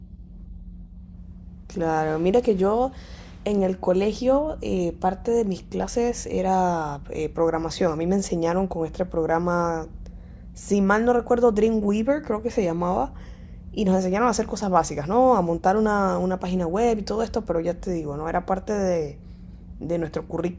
claro. Mira que yo en el colegio eh, parte de mis clases era eh, programación. A mí me enseñaron con este programa si mal no recuerdo, Dreamweaver, creo que se llamaba, y nos enseñaron a hacer cosas básicas, ¿no? A montar una, una página web y todo esto, pero ya te digo, no era parte de, de nuestro currículum